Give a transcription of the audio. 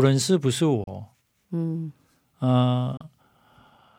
人是不是我？嗯啊，